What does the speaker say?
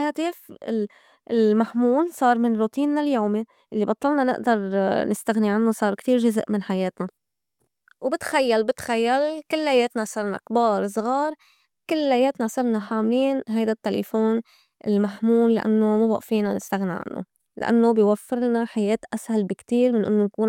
الهاتف ال- المحمول صار من روتينّا اليومي الّي بطّلنا نئدر نستغني عنّو صار كتير جزء من حياتنا وبتخيّل- بتخيّل كلّياتنا صرنا كبار زغار كلّياتنا صرنا حاملين هيدا التلفون المحمول لأنوا ما بئى فينا نستغني عنّو لأنوا بي وفّرلنا حياة أسهل بي كتير من إنّو نكون